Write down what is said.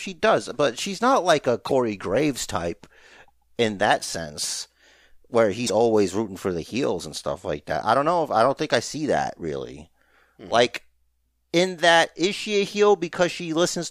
she does, but she's not like a Corey Graves type in that sense where he's always rooting for the heels and stuff like that. I don't know if I don't think I see that really. Mm. Like in that is she a heel because she listens